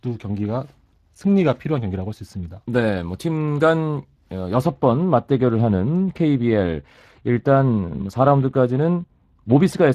경기가 승리가 필요한 경기라고 할 수 있습니다. 네, 뭐 팀간 어, 여섯 번 맞대결을 하는 KBL 일단 4라운드까지는 뭐 모비스가